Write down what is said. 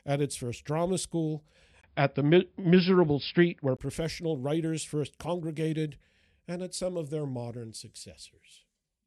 at its first drama school, at the mi- miserable street where professional writers first congregated, and at some of their modern successors.